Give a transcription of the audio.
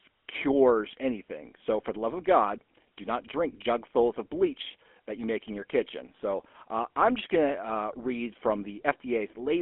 cures anything. So, for the love of God, do not drink jugfuls of bleach that you make in your kitchen. So, uh, I'm just going to uh, read from the FDA's latest